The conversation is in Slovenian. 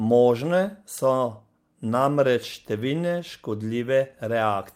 Možne so namreč številne škodljive reakcije.